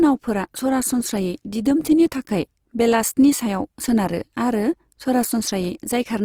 नाउफोरा सरासनस्रायै दिदोमथिनि थाखाय बेलास्टनि सायाव सोनारो आरो सरासनस्रायै जायखारनो